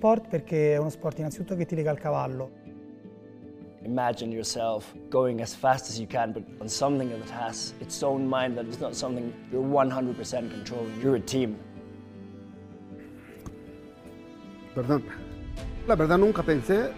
sport perché è uno sport innanzitutto che ti lega al cavallo. Imagine yourself going as fast as you can, but on something that has its own mind that is not something you're 100% controlling. You're a team. Perdón. La verdad nunca pensé